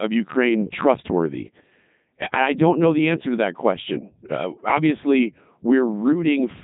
of Ukraine trustworthy? And I don't know the answer to that question. Uh, obviously, we're rooting